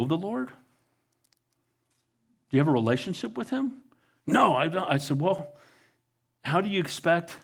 the Lord? Do you have a relationship with Him? No, I don't. I said, Well, how do you expect